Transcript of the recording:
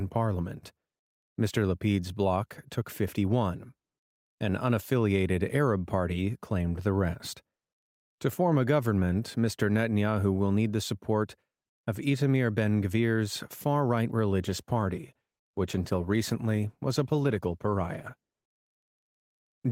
Parliament. Mr. Lapid's bloc took 51. An unaffiliated Arab party claimed the rest. To form a government, Mr. Netanyahu will need the support of Itamar Ben Gvir's far right religious party, which until recently was a political pariah.